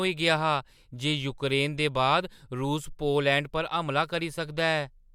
होई गेआ हा जे यूक्रेन दे बाद रूस पोलैंड पर हमला करी सकदा ऐ।